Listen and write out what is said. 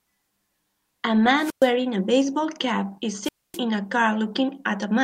A man wearing a baseball cap is in a car looking at a